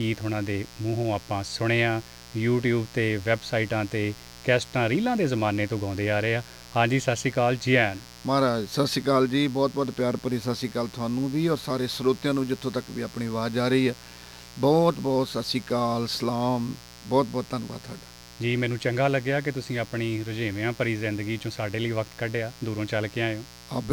ਮਲਕੀਤ ਹੁਣਾਂ ਦੇ ਮੂੰਹੋਂ ਆਪਾਂ ਸੁਣਿਆ YouTube ਤੇ ਵੈਬਸਾਈਟਾਂ ਤੇ ਕੈਸਟਾਂ ਰੀਲਾਂ ਦੇ ਜ਼ਮਾਨੇ ਤੋਂ ਗਾਉਂਦੇ ਆ ਰਹੇ ਆ ਹਾਂਜੀ ਸਤਿ ਸ਼੍ਰੀ ਅਕਾਲ ਜੈਨ ਮਹਾਰਾਜ ਸਤਿ ਸ਼੍ਰੀ ਅਕਾਲ ਜੀ ਬਹੁਤ-ਬਹੁਤ ਪਿਆਰ ਭਰੀ ਸਤਿ ਸ਼੍ਰੀ ਅਕਾਲ ਤੁਹਾਨੂੰ ਵੀ ਔਰ ਸਾਰੇ ਸਰੋਤਿਆਂ ਨੂੰ ਜਿੱਥੋਂ ਤੱਕ ਵੀ ਆਪਣੀ ਆਵਾਜ਼ ਆ ਰਹੀ ਹੈ ਬਹੁਤ-ਬਹੁਤ ਸਤਿ ਸ਼੍ਰੀ ਅਕਾਲ ਸਲਾਮ ਬਹੁਤ-ਬਹੁਤ ਧੰਨਵਾਦ ਤੁਹਾਡਾ ਜੀ ਮੈਨੂੰ ਚੰਗਾ ਲੱਗਿਆ ਕਿ ਤੁਸੀਂ ਆਪਣੀ ਰੁਝੇਵਿਆਂ ਭਰੀ ਜ਼ਿੰਦਗੀ ਚੋਂ ਸਾਡੇ ਲਈ ਵਕਤ ਕੱਢਿਆ ਦੂਰੋਂ ਚੱਲ ਕੇ ਆਏ ਹੋ ਆ